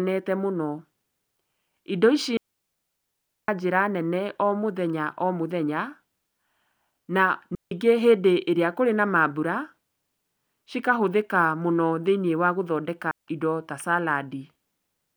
makenete mũno. Indo ici njĩra nene o mũthenya o mũthenya na ningĩ hĩndĩ ĩrĩa kũrĩ na mambura cikahũthĩka mũno thĩiniĩ wa gũthondeka indo ta salad.